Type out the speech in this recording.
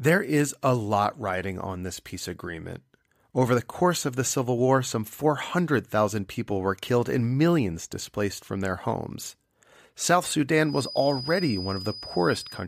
There is a lot riding on this peace agreement. Over the course of the Civil War, some 400,000 people were killed and millions displaced from their homes. South Sudan was already one of the poorest